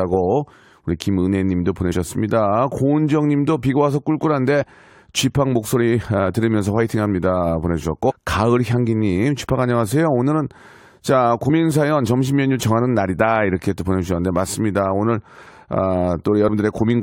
들렸다고 우리 김은혜 님도 보내주셨습니다. 고은정 님도 비가 와서 꿀꿀한데 쥐팡 목소리 아, 들으면서 화이팅 합니다. 보내주셨고, 가을 향기님, 쥐팡 안녕하세요. 오늘은 자, 고민사연 점심 메뉴 정하는 날이다. 이렇게 또 보내주셨는데, 맞습니다. 오늘, 아, 또 여러분들의 고민과